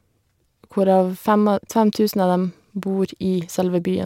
Hvorav fem av fem tusen av dem bor i selve byen